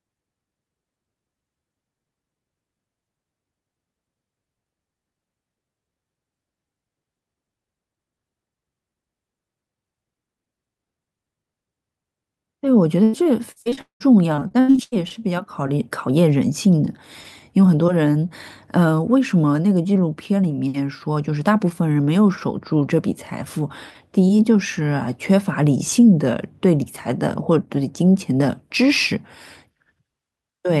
对，我觉得这非常重要，但是这也是比较考虑考验人性的。因为很多人，呃，为什么那个纪录片里面说，就是大部分人没有守住这笔财富？第一就是啊缺乏理性的对理财的或者对金钱的知识，对，